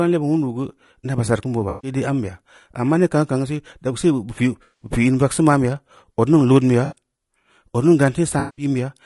nda’a leba wu’undu’u gə ndala bəasa’a ra kan bo’o ba’a daida am be ya’a an. a né ka’ani ka’an sei gabse ya’a amma ne ka’anm i ka’an séi gabse pi i pii an laksa’a vaka ma’an baya ot niŋ lozun beyin